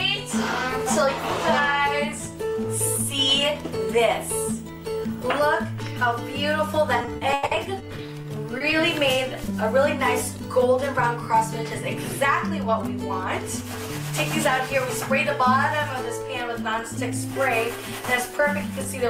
wait until you guys this. Look how beautiful the egg really made a really nice golden brown cross which is exactly what we want. Take these out here, we spray the bottom of this pan with nonstick spray and it's perfect, you can see they're